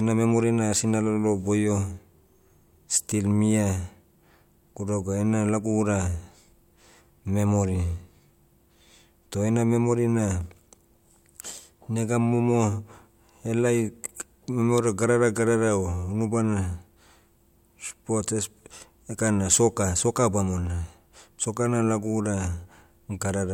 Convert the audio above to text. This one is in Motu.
ena memory na asi nalaloa boio, still mia, kudoguai. Ena lagu ura, memory. Toh heina memory na, nega momo, helai, kk- memero gadara gadara o unubana, sportses- ekana soccer, soccer bamona. Soccer na lagu ura, gadarana.